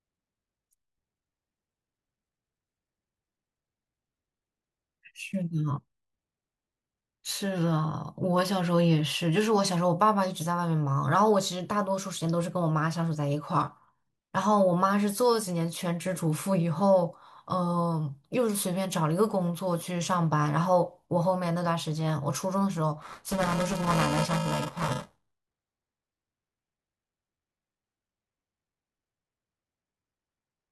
是的，是的，我小时候也是，就是我小时候我爸爸一直在外面忙，然后我其实大多数时间都是跟我妈相处在一块儿，然后我妈是做了几年全职主妇以后，嗯、又是随便找了一个工作去上班，然后我后面那段时间，我初中的时候基本上都是跟我奶奶相处在一块儿的。